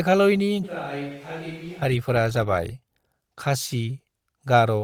मेघालयनि गाहाय थागिबि हारिफोरा जाबाय खासी, गार'